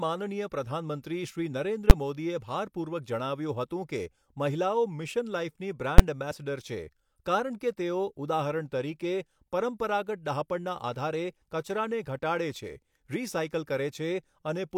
માનનીય પ્રધાનમંત્રી શ્રી નરેન્દ્ર મોદીએ ભારપૂર્વક જણાવ્યું હતું કે, મહિલાઓ મિશન લાઇફની બ્રાન્ડ એમ્બેસેડર છે, કારણ કે તેઓ ઉદાહરણ તરીકે, પરંપરાગત ડહાપણના આધારે કચરાને ઘટાડે છે, રિસાયકલ કરે છે અને